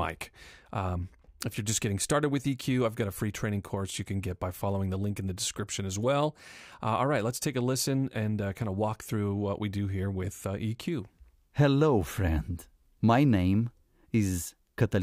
mic. Um, if you're just getting started with EQ, I've got a free training course you can get by following the link in the description as well. Uh, all right, let's take a listen and uh, kind of walk through what we do here with uh, EQ. Hello, friend. My name is Catalin